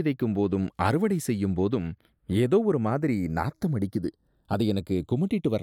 விதைக்கும் போதும் அறுவடை செய்யும் போதும் ஏதோ ஒரு மாதிரி நாத்தம் அடிக்குது, அது எனக்கு குமட்டிட்டு வர